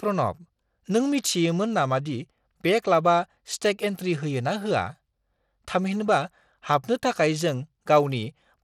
प्रनब, नों मिथियोमोन नामादि बे क्लाबआ स्टेग इन्ट्रि होयो ना होआ? थामहिनबा हाबनो थाखाय जों गावनि